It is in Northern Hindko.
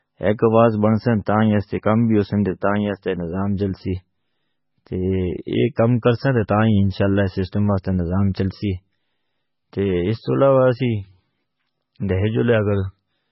ایک آواز بنسن تاں سے کام بھی ہو سن دے، تاں سے نظام چلسی، یہ کام کرسن تاں انشاءاللہ سسٹم تاں سے نظام چلسی۔ اس توں علاوہ اسی دہجولے اگر